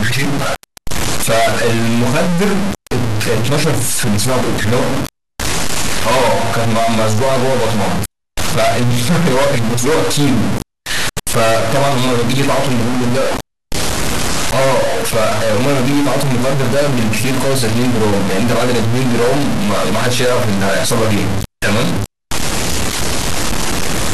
ماشي فالمخدر ات- اتنشر في جسمها كله يعني هو اه كانت م- مزروعه جوه بطنها فهو كان مزروع كيلو فطبعا هم لما بيجي يتعاطوا المخدر ده اه فهم لما بيجي يتعاطوا المخدر ده بالكتير خالص 2 جرام يعني انت بعد ال 2 جرام ما ما حدش يعرف انت هيحصل لك ايه تمام